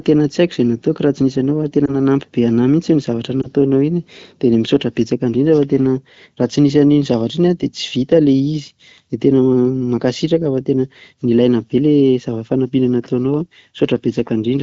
tena tsy haiko izay nataoko raha tsy nisy anao fa tena nanampy be an'ahy mihintsy iny zavatra nataonao iny. Dia misaotra betsaka indrindra fa tena raha tsy nisy an'iny zavatra iny dia tsy vita ilay izy, dia tena mankasitraka fa tena nilaina be ilay zava- fanampina nataonao, misaotra betsaka indrindra